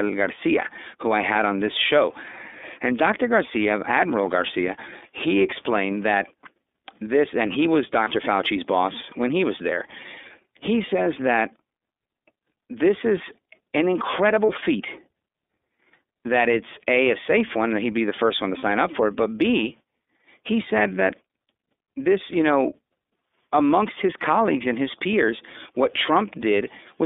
Garcia, who I had on this show. And Dr. Garcia, Admiral Garcia, he explained that this, and he was Dr. Fauci's boss when he was there. He says that this is an incredible feat that it's A, a safe one, that he'd be the first one to sign up for it, but B, he said that this, you know, amongst his colleagues and his peers, what Trump did was